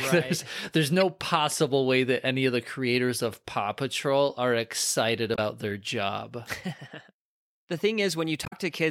right. there's there's no possible way that any of the creators of Paw Patrol are excited about their job. the thing is when you talk to kids